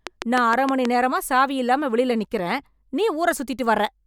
நா அரை மணி நேரமா சாவி இல்லாம வெளியில நிக்குறேன் நீ ஊர சுத்திட்டு வர்ற